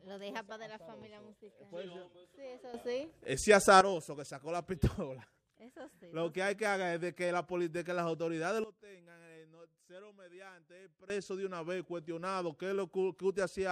Lo deja para de la familia musical. Sí, eso sí. Ese azaroso que sacó la pistola. Eso sí. Lo que hay que hacer es de que, la de las autoridades lo tengan, eh, cero mediante, eh, preso de una vez, cuestionado, qué es lo que, usted hacía